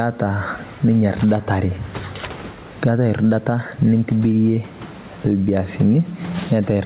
keata ninye ridat aree keatai ridata nintibirie lbiasini neatai